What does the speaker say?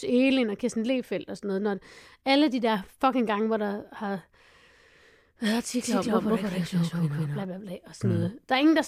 Elin og Kirsten Lefeldt og sådan noget. Når alle de der fucking gange, hvor der har været artikler om, hvorfor der ikke flere sjove kvinder, bla bla bla, og sådan mm. noget. Der er ingen, der